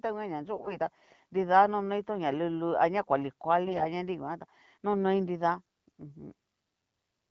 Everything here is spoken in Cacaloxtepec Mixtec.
ta nguan ña yo'o ohi ta nrida nonoi to ña lulu a ña kuali kuali, añanruguantá nonoi nrida mmm jum.